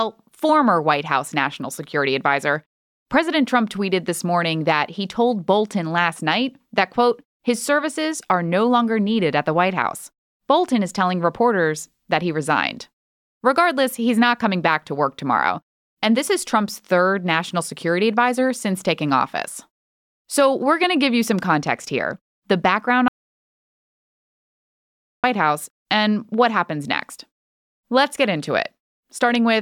Well, former White House National Security Advisor, President Trump tweeted this morning that he told Bolton last night that, quote, his services are no longer needed at the White House. Bolton is telling reporters that he resigned. Regardless, he's not coming back to work tomorrow. And this is Trump's third national security advisor since taking office. So we're going to give you some context here the background White House, and what happens next. Let's get into it, starting with